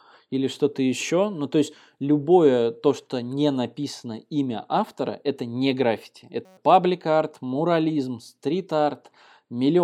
или что-то еще. Ну, то есть любое то, что не написано имя автора, это не граффити. Это паблик-арт, мурализм, стрит-арт, миллион